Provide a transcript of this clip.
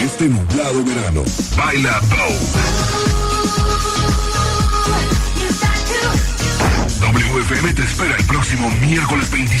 este nublado verano. Baila WFM te espera el próximo miércoles